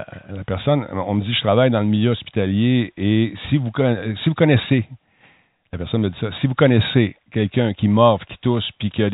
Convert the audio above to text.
personne, on me dit, je travaille dans le milieu hospitalier et si vous, si vous connaissez, la personne me dit ça, si vous connaissez quelqu'un qui morve, qui tousse, puis qui a